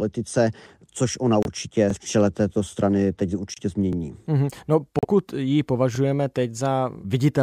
politice což ona určitě v čele této strany teď určitě změní. Mm-hmm. No pokud ji považujeme teď za viditelnou